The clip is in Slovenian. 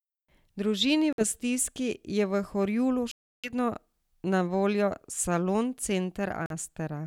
Družini stiski je v Horjulu vedno na voljo salon Center Astera.